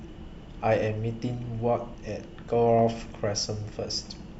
I Am meeting Wyatt At Grove Crescent First